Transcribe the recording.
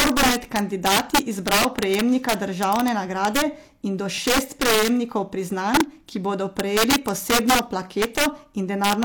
bo med kandidati izbral prejemnika državne nagrade in do šest prejemnikov priznanj, ki bodo prejeli posebno plaketo in denarno